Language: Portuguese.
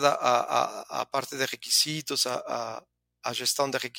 à, parte de requisitos, à, gestão de